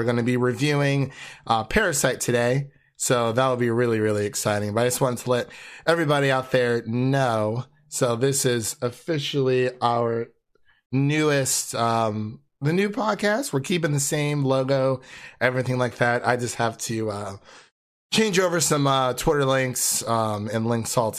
going to be reviewing uh, Parasite today. So that'll be really, really exciting. But I just wanted to let everybody out there know. So this is officially our newest, um, the new podcast. We're keeping the same logo, everything like that. I just have to uh, change over some uh, Twitter links um, and links all